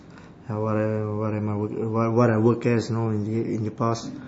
how what I what am I work uh wh~ what I work as you know i~ in the past